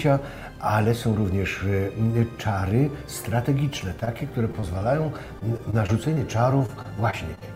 ale są również y, y, czary strategiczne, takie, które pozwalają y, narzucenie czarów właśnie